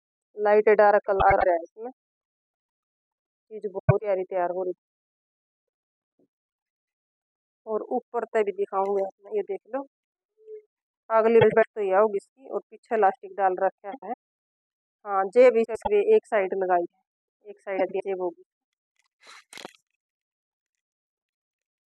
है light dark colour आ रहा है इसमें चीज़ बहुत प्यारी तैयार हो रही और ऊपर तक भी दिखाऊंगी आपने ये देख लो अगली बेल्ट तो यह होगी इसकी और पीछे लास्टिक डाल रखा है हाँ जेब इसका भी एक साइड लगाई है एक साइड या जेब होगी